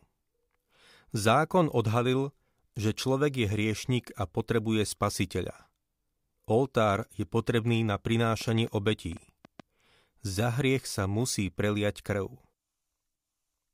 Zákon odhalil, že človek je hriešnik a potrebuje spasiteľa. Oltár je potrebný na prinášanie obetí. Za hriech sa musí preliať krv.